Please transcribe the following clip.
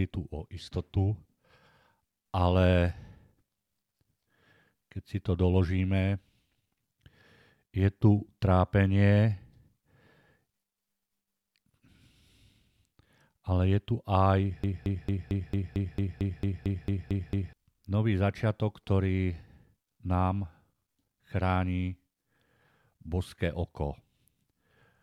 o istotu, ale keď si to doložíme, je tu trápenie, ale je tu aj Nový začiatok, ktorý nám chráni boské oko.